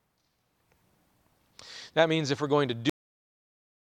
That means if we're going to do saying,